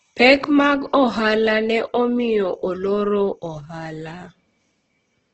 pek mag ohala ne omiyo aloro ohala